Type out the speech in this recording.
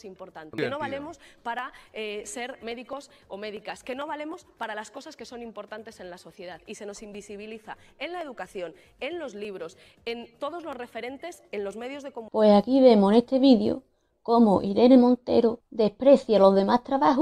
importantes, que no valemos para eh, ser médicos o médicas, que no valemos para las cosas que son importantes en la sociedad y se nos invisibiliza en la educación, en los libros, en todos los referentes, en los medios de comunicación. Pues aquí vemos en este vídeo cómo Irene Montero desprecia los demás trabajos